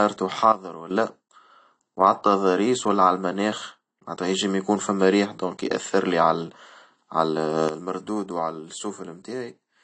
تو حاضر ولا الا و ع التضاريس ولا عالمناخ معنتها ينجم يكون فما رياح يأثر لي على على المردود وعلى السوفر متاعي